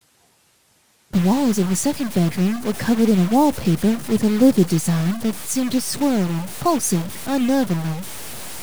The walls of the second bedroom were covered in a wallpaper with a livid design that seemed to swirl and pulsate unnervingly.